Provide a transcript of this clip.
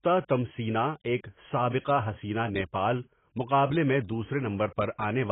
تمسینا ایک سابقہ حسینہ نیپال مقابلے میں دوسرے نمبر پر آنے